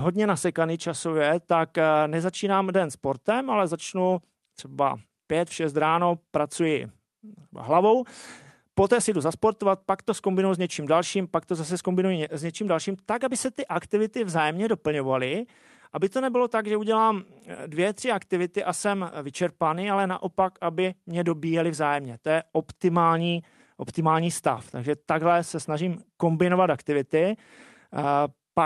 hodně nasekaný časově, tak eh, nezačínám den sportem, ale začnu třeba 5-6 ráno, pracuji hlavou, poté si jdu zasportovat, pak to zkombinuji s něčím dalším, pak to zase zkombinuji s něčím dalším, tak, aby se ty aktivity vzájemně doplňovaly aby to nebylo tak, že udělám eh, dvě, tři aktivity a jsem eh, vyčerpaný, ale naopak, aby mě dobíjeli vzájemně. To je optimální, optimální stav. Takže takhle se snažím kombinovat aktivity eh, pak